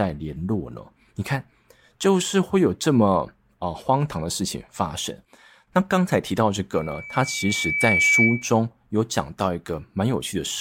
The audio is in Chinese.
在联络呢？你看，就是会有这么啊荒唐的事情发生。那刚才提到这个呢，他其实在书中有讲到一个蛮有趣的实